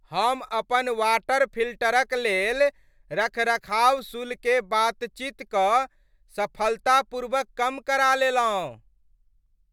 हम अपन वाटर फिल्टरक लेल रखरखाव शुल्ककेँ बातचीत कऽ सफलतापूर्वक कम करा लेलहुँ।